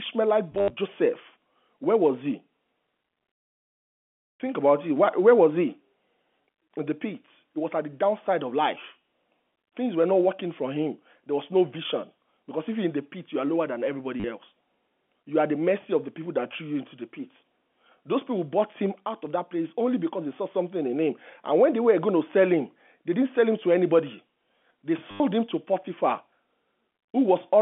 Ishmaelite bought Joseph, where was he? Think about it. Where was he? In the pit. It was at the downside of life. Things were not working for him. There was no vision. Because if you're in the pit, you are lower than everybody else. You are the mercy of the people that threw you into the pit. Those people bought him out of that place only because they saw something in him. And when they were going to sell him, they didn't sell him to anybody. They sold him to Potiphar, who was